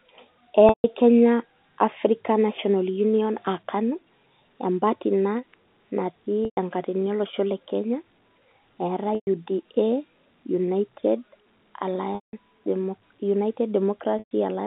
Eetai Kenya African National Union aa KANU empatti ina natii enkatitini olosho lr Kenya eetai UDA, United Demmocracy Alliance